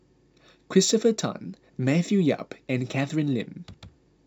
Christopher Tan Matthew Yap and Catherine Lim